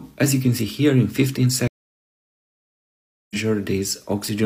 as you can see here in 15 seconds, measure this oxygen